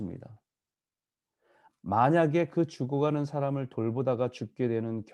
것입니다. 만약에 그 죽어가는 사람을 돌보다가 죽게 되는